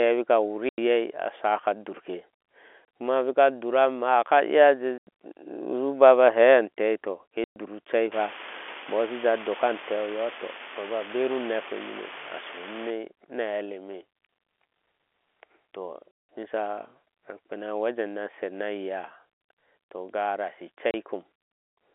abaka wuri yei a shaka duke abaka dur ammáá asa baá aba heha anteei heti toh inteh dur ucer hwa imboɔk asha jɛɛ. aja hehi antɛɛ onei heti ma bika bera unekpe nyime toh a shohumni a heele ene toh nishe kpena wejen na sher na a ye oyeli toh aka hara shi cei kom